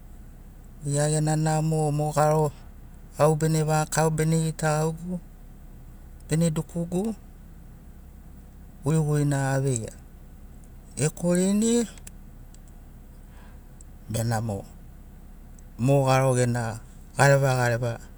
gia gena namo mo garo au bene vaga kavagu, au bene gitagaugu, bene dukugu, gurigurina aveiani. Ekorini benamo mo garo gena gareva gareva